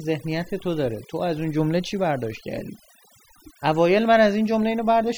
ذهنیت تو داره تو از اون جمله چی برداشت کردی اوایل من از این جمله اینو برداشت